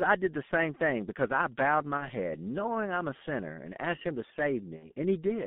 I did the same thing because I bowed my head knowing I'm a sinner and asked him to save me and he did.